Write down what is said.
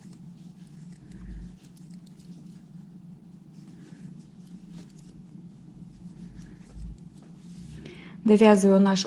довязываю наш